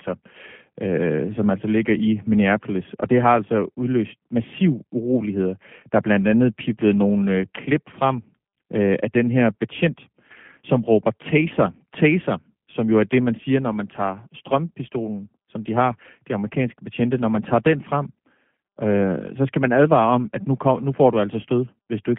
øh, som altså ligger i Minneapolis. Og det har altså udløst massiv uroligheder. Der er blandt andet piblet nogle øh, klip frem øh, af den her betjent, som råber taser, taser, som jo er det, man siger, når man tager strømpistolen, som de har, de amerikanske betjente, når man tager den frem, øh, så skal man advare om, at nu, kom, nu får du altså stød, hvis du ikke